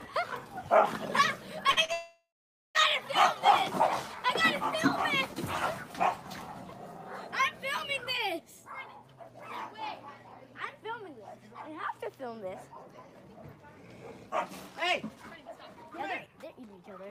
are you fighting?